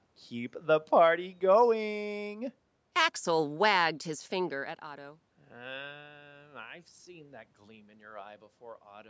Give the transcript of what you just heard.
keep the party going? Axel wagged his finger at Otto. Um, I've seen that gleam in your eye before, Otto.